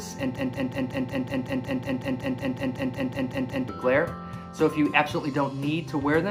and a glare. So if you absolutely don't need to wear them